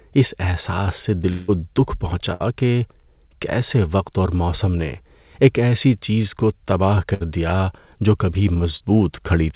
اس احساس سے دل کو دکھ پہنچا کہ کیسے وقت اور موسم نے ایک ایسی چیز کو تباہ کر دیا جو کبھی مضبوط کھڑی